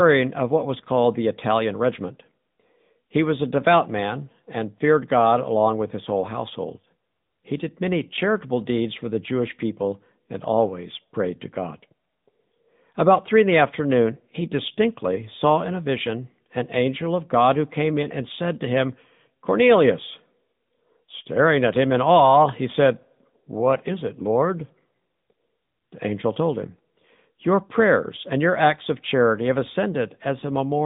of what was called the Italian regiment. He was a devout man and feared God along with his whole household. He did many charitable deeds for the Jewish people and always prayed to God. About three in the afternoon, he distinctly saw in a vision an angel of God who came in and said to him, Cornelius. Staring at him in awe, he said, What is it, Lord? The angel told him, Your prayers and your acts of charity have ascended as a memorial